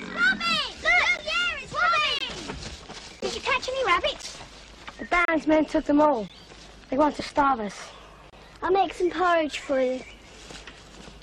Look! Look oh, yeah, it's Bobby! Did you catch any rabbits? The band's men took them all. They want to starve us. I'll make some porridge for you.